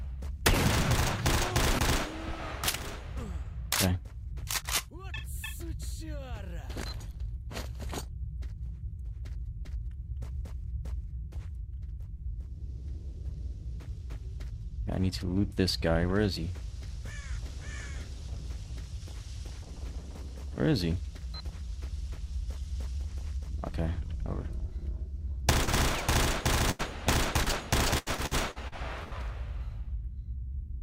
this guy. Where is he? Where is he? Okay, over.